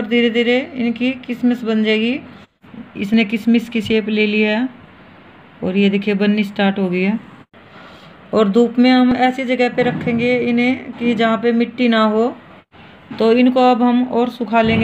धीरे धीरे इनकी किशमिश बन जाएगी इसने किशमिश की शेप ले लिया है और ये देखिए बननी स्टार्ट हो गई है और धूप में हम ऐसी जगह पे रखेंगे इन्हें कि जहाँ पे मिट्टी ना हो तो इनको अब हम और सुखा लेंगे